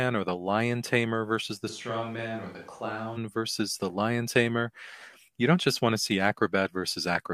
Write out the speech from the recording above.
man, or the lion tamer versus the strong man, or the clown versus the lion tamer you don't just want to see acrobat versus acrobat